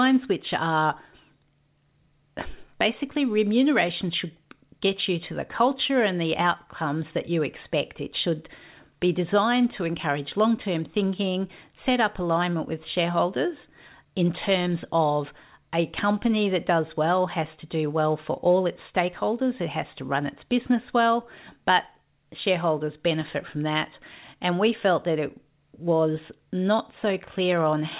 which are basically remuneration should get you to the culture and the outcomes that you expect. It should be designed to encourage long term thinking, set up alignment with shareholders in terms of a company that does well has to do well for all its stakeholders, it has to run its business well, but shareholders benefit from that. And we felt that it was not so clear on